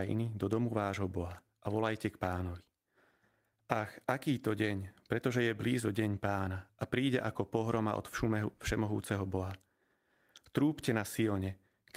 krajiny do domu vášho Boha a volajte k pánovi. Ach, aký to deň, pretože je blízo deň pána a príde ako pohroma od všumehu, všemohúceho Boha – Trúbte na Sione,